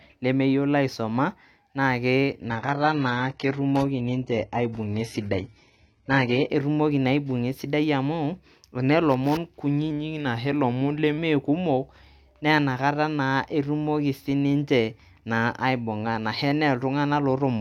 lemeyiolo aisoma naake inakata naa etumoki ninje aibung'a esidai. Naake etumoki naa aibung'a esidai amu enaa lomon kunyinyik anashe enaa lomon lemee kumok, naa inakata naa etumoki sininje naa aibung'a anashe enaa iltung'anak